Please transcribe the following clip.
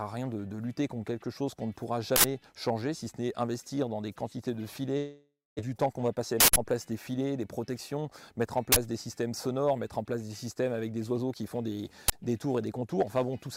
à rien de, lutter contre quelque chose qu'on ne pourra jamais changer, si ce n'est investir dans des quantités de filets, temps qu'on va passer à mettre en place des filets, des protections, mettre en place des systèmes sonores, mettre en place des systèmes avec des oiseaux qui font des, tours et des contours. Enfin bon, tout